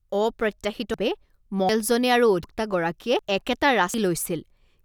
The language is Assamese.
অপ্ৰত্যাশিতভাৱে, মক্কেলজনে আৰু অধিবক্তাগৰাকীয়ে একেটা ৰাস্তাই লৈছিল